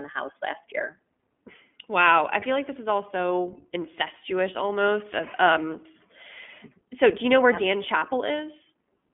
the House last year. Wow, I feel like this is all so incestuous almost. Um, so, do you know where Dan Chappel is?